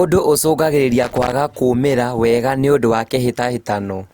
ũndũ ũcũngagĩrĩria kwaga kumĩra wega nĩũndũ wa kĩhĩtahĩtano